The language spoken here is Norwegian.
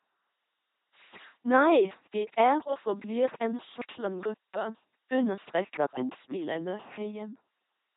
- Nei , vi er og forblir en Sortland-gruppe, understreker en smilende Høyem.